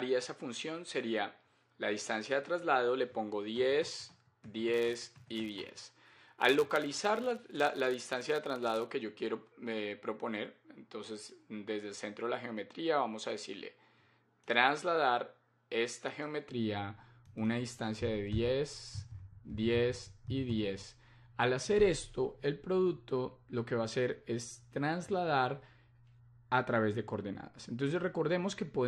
haría esa función? Sería la distancia de traslado, le pongo 10, 10 y 10. Al localizar la, distancia de traslado que yo quiero eh, proponer, entonces desde el centro de la geometría vamos a decirle trasladar esta geometría una distancia de 10, 10 y 10. Al hacer esto, el producto lo que va a hacer es trasladar a través de coordenadas. Entonces recordemos que